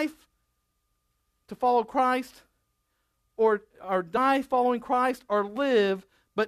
to follow Christ, or, or die following Christ, or live but